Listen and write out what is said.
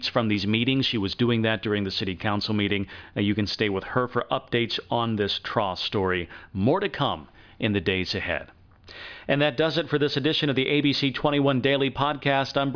from these meetings. She was doing that during the city council meeting. Uh, you can stay with her for updates on this Tross story. More to come in the days ahead. And that does it for this edition of the ABC 21 Daily Podcast. I'm